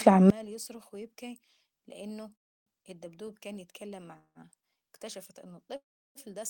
عمال يصرخ ويبكي لان الدبدوب كان عيتكلم معاه. واكتشتف ان الطفل داس على الزمبرك بالغلط